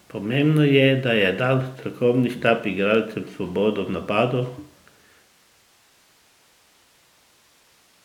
Pomembno je, da je dal strokovni štab igralcem svobodo v napadu, kljub temu pa igrajo izredno kolektivno